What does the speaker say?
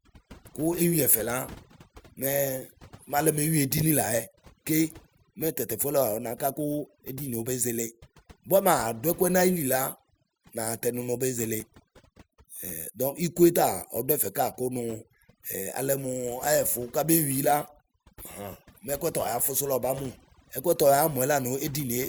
ku eyuiɛfɛ la mɛ malɛ mueyuiedini laɛ ke ;mɛ tatɛfuɛ la ɔmaka kuu edinie obeʒele. Bua maaduɛ kuɛ nayili la, naatɛmu nobeʒele. dɔŋk ikoɛtaa ɔduɛfɛ ka kanuu ɛ alɛmu ayɛfu kakeyui la ahaŋ mɛkuɛ tɔyafusu la ɔbamu; ɛkuɛ tsɔyamuɛ la mu edinie